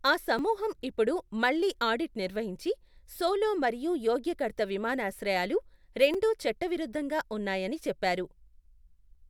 ఆ సమూహం ఇప్పుడు మళ్లీ ఆడిట్ నిర్వహించి, సోలో మరియు యోగ్యకర్త విమానాశ్రయాలు రెండూ చట్టవిరుద్ధంగా ఉన్నాయని చెప్పారు.